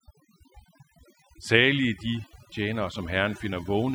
Salige de tjenere, som herren finder vågne,